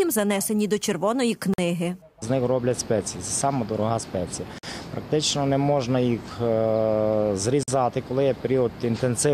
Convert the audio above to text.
занесені до червоної книги. З них роблять спеції, це саме дорога спеція. Практично не можна їх е, зрізати, коли є період, інтенсивний